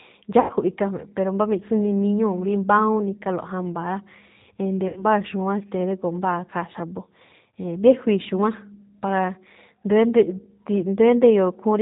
dxájuꞌ ikha jmi̱ꞌ, pero mbá miꞌtsú niniñúu̱ rí mbáwúún nikalo̱ꞌ jamba̱a̱ rá, e̱n nde̱yo̱o̱ mbá xu̱wán ste̱e̱ drégo̱o̱ mbáa khaa xa̱bo̱. Biéji̱i̱ xu̱wán para ndé ndé rí nde̱yo̱o̱ khúún